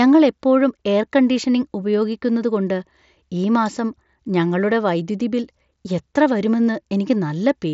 ഞങ്ങൾ എപ്പോഴും air conditioning ഉപയോഗിക്കുന്നതുകൊണ്ട് ഈ മാസം ഞങ്ങളുടെ വൈദ്യുതി ബിൽ എത്ര വരുമെന്ന് എനിക്ക് നല്ല